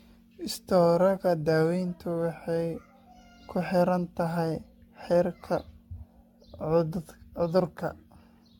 Istaroogga, daaweyntu waxay kuxirantahay heerka cudurka.